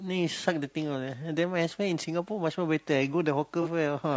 then you suck the thing all then when I might as well in Singapore might as well better I go the hawker food